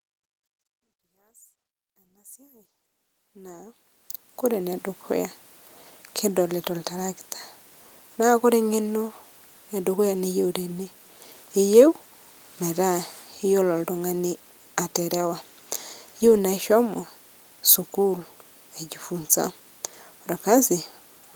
naa ore enedukuya kidolita oltarakita, naa ore eng'eno edukuya niyieu tene naa eyieu metaa iyiolo oltung'ani aterewa ishomo sukuul, ajifunza olkasi